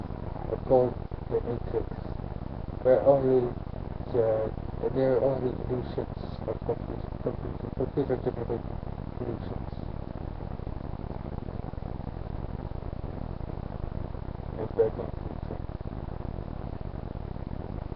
are called the matrix. Where only the, uh, there are only illusions of computer, computer, computer generated illusions.